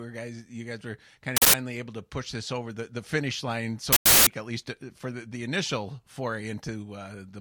were guys you guys were kind of finally able to push this over the, the finish line, so to speak, at least uh, for the, the initial foray into uh, the